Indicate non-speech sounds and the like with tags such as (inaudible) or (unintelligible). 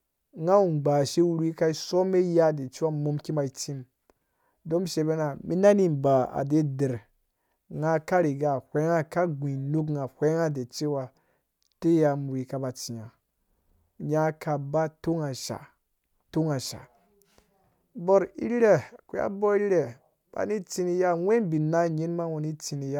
Ngha wu gbashe nerwi ka some ya da cewa mun ki ba tsim o (unintelligible) sebina na ba a deder ngha ka riga ghweenf ka gũ nũkũ ghweengha da cewa taiyam wi kaba tsingha nya kaba tong asha tong sha bɔr irhere akwai bɔɔ ba ni tsi ni ya gwembi na nying ngho ni tsi ni ya